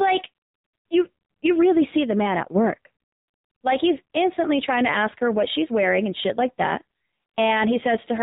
like you you really see the man at work. Like he's instantly trying to ask her what she's wearing and shit like that. And he says to